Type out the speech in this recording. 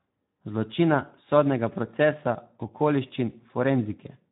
Zločina, sodnega procesa, okoliščin, forenzike ...